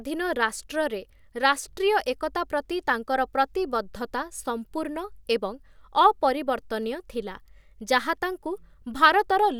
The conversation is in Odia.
ସ୍ୱାଧୀନ ରାଷ୍ଟ୍ରରେ ରାଷ୍ଟ୍ରୀୟ ଏକତା ପ୍ରତି ତାଙ୍କର ପ୍ରତିବଦ୍ଧତା ସମ୍ପୂର୍ଣ୍ଣ ଏବଂ ଅପରିବର୍ତ୍ତନୀୟ ଥିଲା, ଯାହା ତାଙ୍କୁ 'ଭାରତର